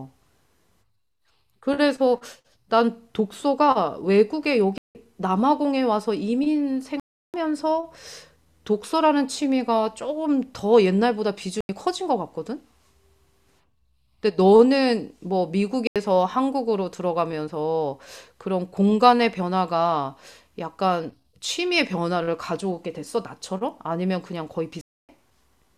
그래서 난 독서가 외국에 여기 남아공에 와서 이민 생활하면서 독서라는 취미가 조금 더 옛날보다 비중이 커진 것 같거든? 근데 너는 뭐 미국에서 한국으로 들어가면서 그런 공간의 변화가 약간 취미의 변화를 가져오게 됐어, 나처럼? 아니면 그냥 거의 비슷해?